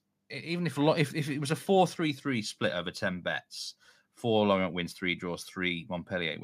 even if if, if it was a four three three split over ten bets, four Lorient wins, three draws, three Montpellier